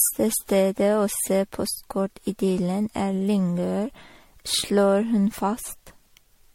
beste stedet å se postkort-idyllen, er Lyngør, slår hun fast.